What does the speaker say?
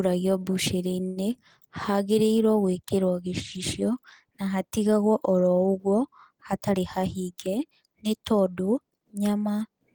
ĩcuragio mbucĩrĩ-inĩ, hagĩrĩirwo gwĩkĩrwo gĩcicio, na hatigagwo oro ũguo, hatarĩ hahinge, nĩ tondũ, nyama